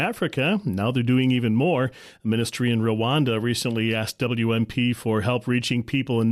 Africa. Now they're doing even more. A ministry in Rwanda recently asked WMP for help reaching people in